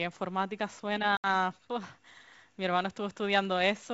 informática suena. Mi hermano estuvo estudiando eso